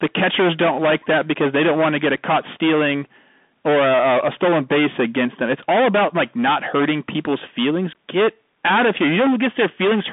the catchers don't like that because they don't want to get a caught stealing or a, a stolen base against them. It's all about like not hurting people's feelings. Get out of here. You know who gets their feelings